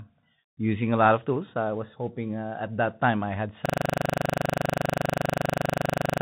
using a lot of tools. I was hoping uh, at that time I had